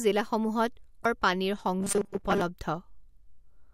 জিলাসমূহত কলৰ পানীৰ সংযোগউপলব্ধ